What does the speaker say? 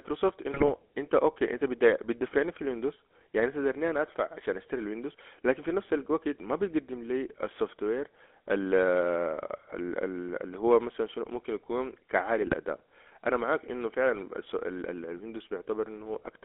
مايكروسوفت انه انت اوكي انت بتدفعني في الويندوز يعني انت درني انا ادفع عشان اشتري الويندوز لكن في نفس الوقت ما بتقدم لي السوفت وير اللي هو مثلا شنو ممكن يكون كعالي الاداء انا معاك انه فعلا الويندوز بيعتبر انه هو اكتر